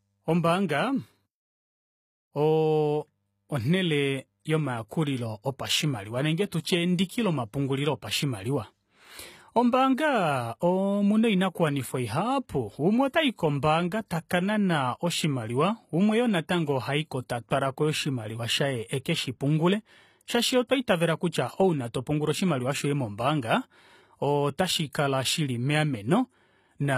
Ombaanga ooh onele yomayakulilo opashimaliwa nenge tutye endiki lomapungulilo opashimaliwa. Ombaanga omuna oinakuwanifwa ihaapu, umwe otai kombaanga taka nana oshimaliwa umwe yoo natango ohaiko tatwalako yoo oshimaliwa shaye ekeshipungule shaashi otwa itavela kutya ouna topungula oshimaliwa shoye mombaanga oo ota shikala shili meameno